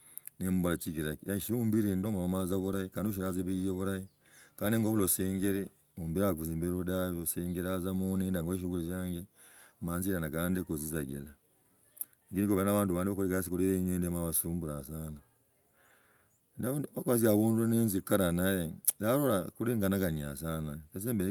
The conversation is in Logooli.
nimba chi kilaku ya shwmbila ndi molomu tza bulahi, kandi. Ngobala asinjire, emmbiraka jimbilo dabe sinjilakho noonina khushuguli tzianje manzira gandi kuzisajila lakini kuli na abandu bandi kugasi usinga lieng hilyo bamala basumbumbulaa sana wakazia abundu ninzikala nnaye yalolaa kuli nganakaniaa sana. Isi mba na